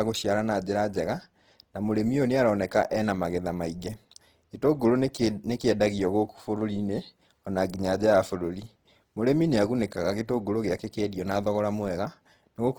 gũciara na njĩra njega, na mũrĩmĩ ũyũ nĩ aroneka e na magetha maingĩ. Gĩtũngũrũ nĩ kĩendagio gũkũ bũruri-inĩ, o na nginya nja wa bũrũri. Murĩmi nĩ agunĩkaga gĩtũngũrũ gĩake kĩendio na thogora mwega, nĩ gũkorwo